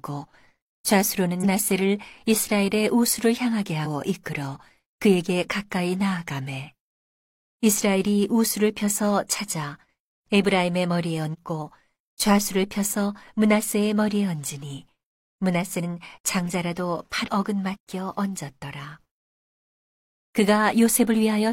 하고 좌수로는 문하세를 이스라엘의 우수를 향하게 하고 이끌어 그에게 가까이 나아가매 이스라엘이 우수를 펴서 찾아 에브라임의 머리에 얹고 좌수를 펴서 문하세의 머리에 얹으니 문하세는 장자라도 팔을 어긋 맡겨 얹었더라. 그가 요셉을 위하여